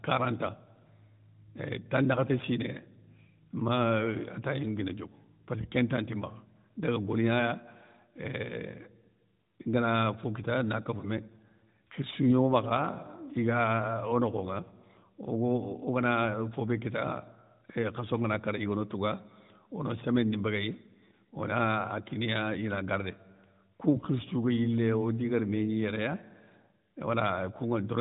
karantan, ééhh tanakhaté siné, me atayi nguiné diogou passkeu kén temps nti makha, daga goligna éuuh ngana fo kita na kafoumé, khirssou gno makha iga onokhonŋa, ogue ogana fo bé kita, éehh khasso ngana kara igano touga, ono semaine ni mbéguéy, ona kiniya ina gardé, koun nkhirssou ga yilé odi gar mégni yéréya wala kounŋa doroyé